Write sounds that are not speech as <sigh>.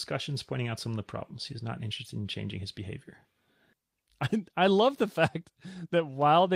discussions pointing out some of the problems. He's not interested in changing his behavior. <laughs> I, I love the fact that while they